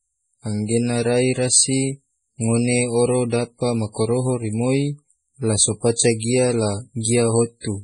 anggena rasi ngone oro dapa ma koroho rimoi la so paca gia la gia hotu.